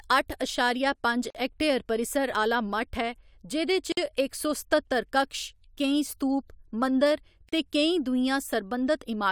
अट्ठ अशारिया पंज हेक्टेयर परिसर आह्‌‌‌ला मठ ऐ जेह्‌‌‌दे च इक सौ सत्ततर कक्ष, केईं स्तूप, मंदर ते केईं दूइयां सरबंधत